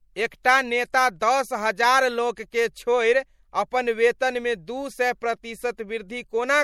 एकटा नेता दश हजार लोककेँ छोड़ि अपन वेतनमे दू सए प्रतिशत वृद्धि कोना